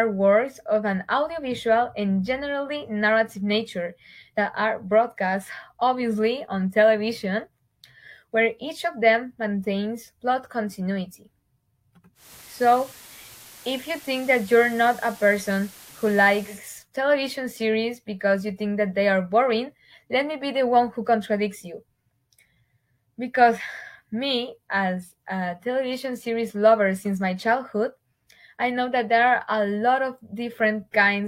works of an audiovisual and generally narrative nature that are broadcast, obviously, on television, where each of them maintains plot continuity. So, if you think that you're not a person who likes television series because you think that they are boring, let me be the one who contradicts you. Because me, as a television series lover since my childhood, I know that there are a lot of different kinds